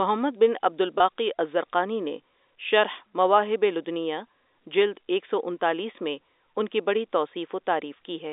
محمد بن عبدالباقی الزرقانی نے شرح مواہب لدینہ جلد ایک سو انتالیس میں ان کی بڑی توصیف و تعریف کی ہے ۔